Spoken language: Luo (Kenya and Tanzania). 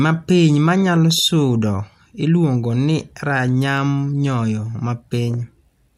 ma piny ma nyalo sudo iluongo ni ranyam nyoyo mapiny